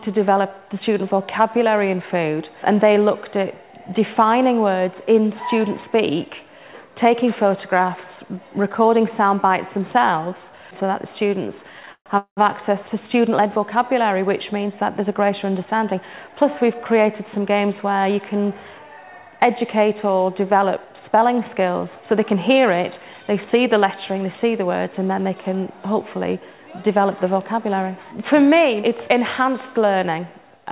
to develop the student vocabulary in food and they looked at defining words in student speak taking photographs, recording sound bites themselves so that the students have access to student-led vocabulary, which means that there's a greater understanding. Plus, we've created some games where you can educate or develop spelling skills so they can hear it, they see the lettering, they see the words, and then they can hopefully develop the vocabulary. For me, it's enhanced learning.